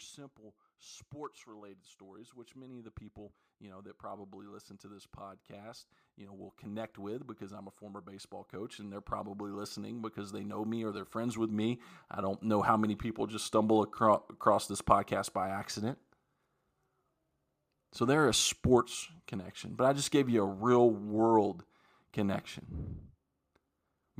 simple sports related stories, which many of the people, you know, that probably listen to this podcast, you know, will connect with because I'm a former baseball coach and they're probably listening because they know me or they're friends with me. I don't know how many people just stumble across this podcast by accident. So they're a sports connection, but I just gave you a real world connection.